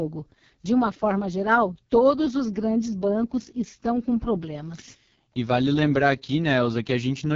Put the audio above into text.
jogo. De uma forma geral, todos os grandes bancos estão com problemas. E vale lembrar aqui, né, Elza, que a gente